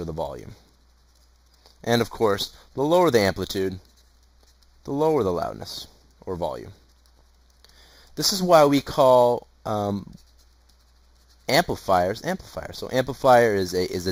or the volume. And of course, the lower the amplitude, the lower the loudness or volume. This is why we call um, amplifiers amplifiers. So amplifier is a, is a